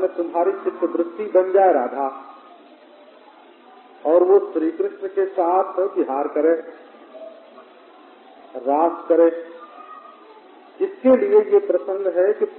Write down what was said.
तुम्हारी चित्त वृत्ति बन जाए राधा और वो श्री कृष्ण के साथ विहार करे रास करे इसके लिए ये प्रसंग है कि